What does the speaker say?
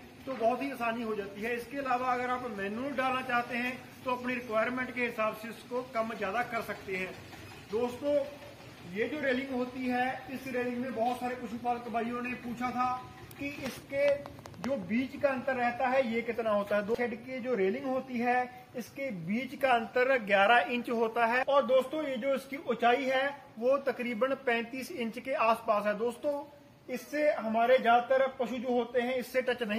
तो बहुत ही आसानी हो जाती है इसके अलावा अगर आप मैनुअल डालना चाहते हैं तो अपनी रिक्वायरमेंट के हिसाब से इसको कम ज्यादा कर सकते हैं दोस्तों ये जो रेलिंग होती है इस रेलिंग में बहुत सारे पशुपालक भाइयों ने पूछा था कि इसके जो बीच का अंतर रहता है ये कितना होता है दो हेड की जो रेलिंग होती है इसके बीच का अंतर 11 इंच होता है और दोस्तों ये जो इसकी ऊंचाई है वो तकरीबन 35 इंच के आसपास है दोस्तों इससे हमारे ज्यादातर पशु जो होते हैं इससे टच नहीं